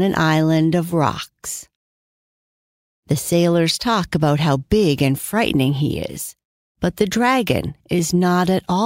an island of rocks. The sailors talk about how big and frightening he is, but the dragon is not at